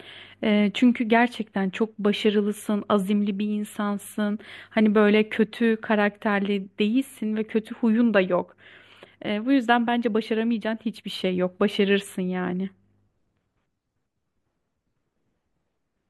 Eee, çünkü gerçekten çok başarılısın, azimli bir insansın. Hani böyle kötü karakterli değilsin ve kötü huyun da yok. Eee, bu yüzden bence başaramayacağın hiçbir şey yok. Başarırsın yani.